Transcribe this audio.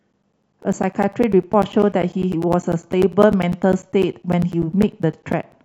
a psychiatric report showed that he he was a stable mental state when he made the threat